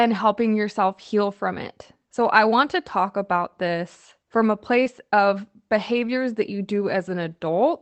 then helping yourself heal from it. So, I want to talk about this from a place of behaviors that you do as an adult